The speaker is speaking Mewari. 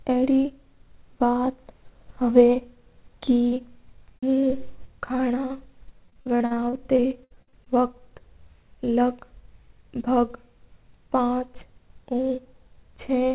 adi baat hava ke sabji banava vasat manaka allag allag